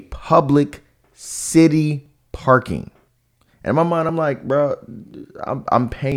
public city parking. And in my mind, I'm like, bro, I'm, I'm paying